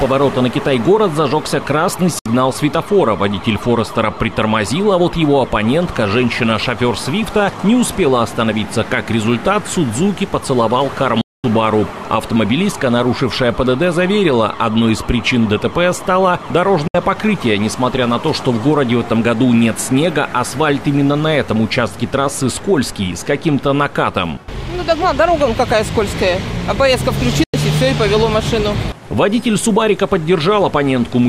поворота на Китай-город зажегся красный сигнал светофора. Водитель Форестера притормозил, а вот его оппонентка, женщина-шофер Свифта, не успела остановиться. Как результат, Судзуки поцеловал корму Субару. Автомобилистка, нарушившая ПДД, заверила, одной из причин ДТП стало дорожное покрытие. Несмотря на то, что в городе в этом году нет снега, асфальт именно на этом участке трассы скользкий, с каким-то накатом. Ну, да, дорога какая скользкая. апс включилась и все, и повело машину. Водитель Субарика поддержал оппонентку.